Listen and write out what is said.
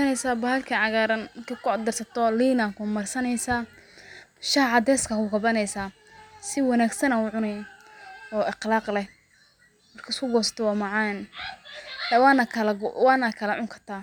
bahalkan cagaaran, marka kudarsato lin aa marsaneysa, Shah cadeyska ku kabaaneysa si wanaagsan aa u cuni oo aqlaq leh, marka isku goosato waa macan wana kala cuni kartaa